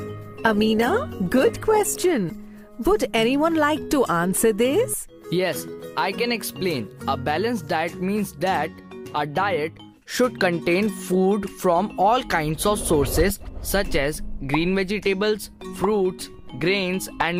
Amina, good question. Would anyone like to answer this? Yes, I can explain. A balanced diet means that a diet should contain food from all kinds of sources such as green vegetables, fruits, grains and